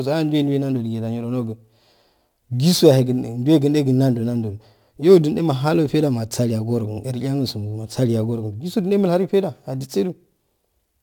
ah juwe nanjo nanjo jigedenda niro nugi gisuwahe gnne juwe ginde gin nanjo nanjo yo jinje mahalo fai ra masali agorogn irchiyangnsoru masali agoron gisujan eh murhali faida ajiseju